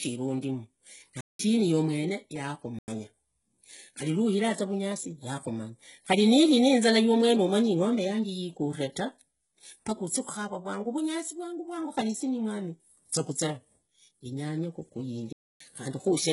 uvezaa ulivulai tawe, genyekhara varende viza vakhujenderekhu nivanyanya khu vindu yivi, khuree uri vulai ikhari yindi khuujinyole khandi khu vindu